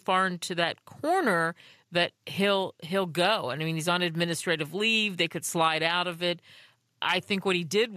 far into that corner, that he'll he'll go. And I mean, he's on administrative leave; they could slide out of it. I think what he did